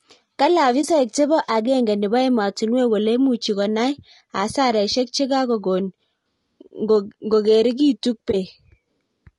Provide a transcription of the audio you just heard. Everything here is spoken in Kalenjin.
Kale afisaek chebo agenge nebo ematinuek kole imuchi konai hasaraishek chekagogon ngongerigitu bek.